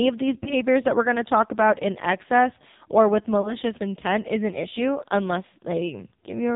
of these behaviors that we're going to talk about in excess or with malicious intent is an issue unless they give you a